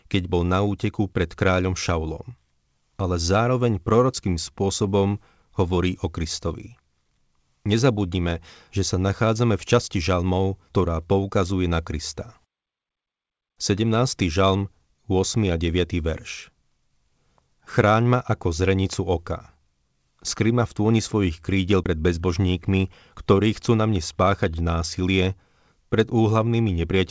keď bol na úteku pred kráľom Šaulom. Ale zároveň prorockým spôsobom hovorí o Kristovi. Nezabudnime, že sa nachádzame v časti žalmov, ktorá poukazuje na Krista. 17. žalm, 8. a 9. verš. Chráň ma ako zrenicu oka. Skry v tôni svojich krídel pred bezbožníkmi, ktorí chcú na mne spáchať násilie, pred úhlavnými